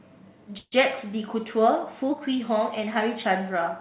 Jacques De Coutre Foo Kwee Horng and Harichandra